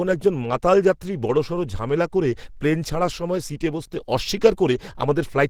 একজন মাতাল যাত্রী বড়সড় ঝামেলা করে প্লেন ছাড়ার সময় সিটে বসতে অস্বীকার করে আমাদের ফ্লাইটটা